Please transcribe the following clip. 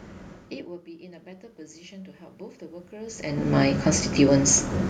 it will be in a better position to help both the workers and my constituents